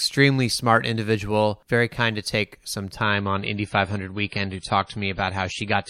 Extremely smart individual, very kind to take some time on Indy 500 weekend to talk to me about how she got